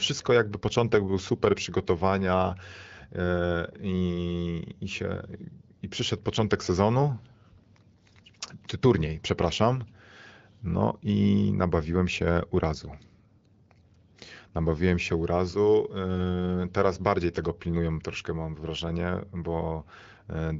wszystko jakby początek był super, przygotowania i, i się, i przyszedł początek sezonu, turniej, przepraszam. No i nabawiłem się urazu. Nabawiłem się urazu. Y, teraz bardziej tego pilnują. troszkę, mam wrażenie, bo y,